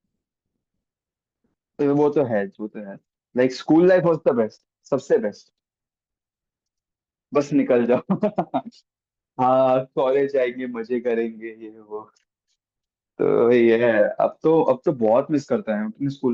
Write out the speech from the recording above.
तो वो तो है वो तो है like school life was the best सबसे बेस्ट बस निकल जाओ हाँ कॉलेज आएंगे मजे करेंगे ये वो तो ये है अब तो अब तो बहुत मिस करता है अपने स्कूल